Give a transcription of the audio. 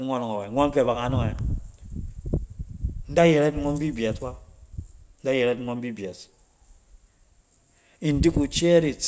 ni ngɔnɔng awɛ ngɔn fɛ ba ngnɔngɛ? In da yɛrɛt ngɔn bi bɛs fa, inda yɛrɛt ngɔn bibɛs. In di kukɛɛt itseng